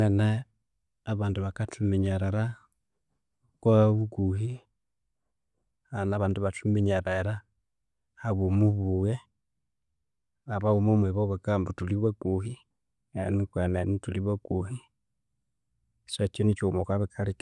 obunene abandi bakathuminyerera okwa bukuhi nabandi ebathuminyerera habwe omubughe abaghma omwibo bakabugha ambu thulhibakuhi keghe nikwenen thulhi bakuhi so ekyo nikighuma okwa bikalheka